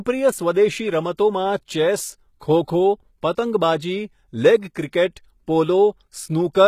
લોકપ્રિય સ્વદેશી રમતોમાં ચેસ, ખો ખો, પતંગબાજી, લેગ ક્રિકેટ, પોલો, સ્નૂકર